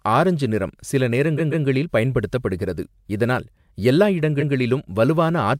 orange நிறம் சில நேரங்களில் பயன்படுத்தப்படுகிறது, இதனால் எல்லா இடங்களிலும் வலுவான